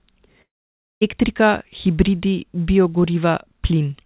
Elektrika, hibridi, biogoriva, plin.